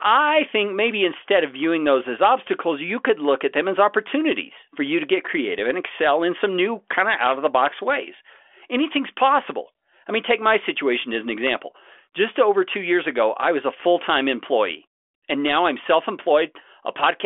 I think maybe instead of viewing those as obstacles, you could look at them as opportunities for you to get creative and excel in some new kind of out of the box ways. Anything's possible. I mean, take my situation as an example. Just over two years ago, I was a full time employee. And now I'm self employed, a podcast